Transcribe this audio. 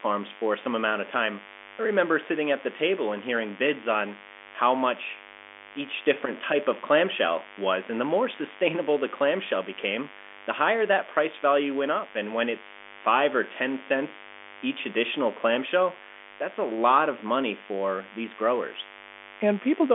Farms for some amount of time, I remember sitting at the table and hearing bids on how much each different type of clamshell was. And the more sustainable the clamshell became, the higher that price value went up. And when it's five or 10 cents each additional clamshell, that's a lot of money for these growers. And people